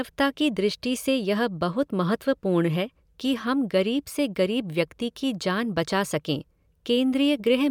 मानवता कि दॄष्टि से यह बहुत महत्वपूर्ण है कि हम गरीब से गरीब व्यक्ति की जान बचा सकें, केंद्रीय गृह